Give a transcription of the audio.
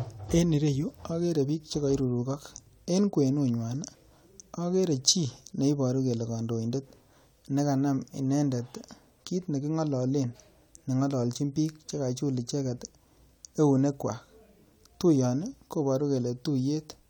En ireyu, okere biik chekoirurukok. En kwenunywan, okere chii neiboru kele kandoindet nekanam inendet kit neking'ololen neng'ololjin biik chekachul icheket eunekwak. Tuiyoni koburu kele tuyet